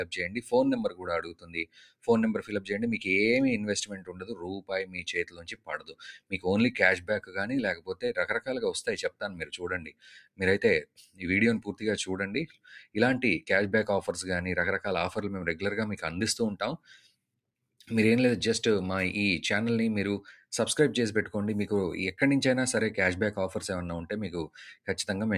fill up చేయండి phone number కూడా అడుగుతుంది ఫోన్ నెంబర్ ఫిలప్ చేయండి మీకు ఏమి ఇన్వెస్ట్మెంట్ ఉండదు రూపాయి మీ చేతిలోంచి పడదు మీకు ఓన్లీ క్యాష్ బ్యాక్ కానీ లేకపోతే రకరకాలుగా వస్తాయి చెప్తాను మీరు చూడండి మీరైతే ఈ వీడియోని పూర్తిగా చూడండి ఇలాంటి క్యాష్ బ్యాక్ ఆఫర్స్ కానీ రకరకాల ఆఫర్లు మేము రెగ్యులర్గా మీకు అందిస్తూ ఉంటాం మీరేం లేదు జస్ట్ మా ఈ ఛానల్ని మీరు సబ్స్క్రైబ్ చేసి పెట్టుకోండి మీకు ఎక్కడి నుంచైనా సరే క్యాష్ బ్యాక్ ఆఫర్స్ ఏమన్నా ఉంటే మీకు ఖచ్చితంగా